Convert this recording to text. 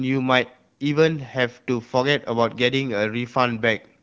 you might even have to forget about getting a refund back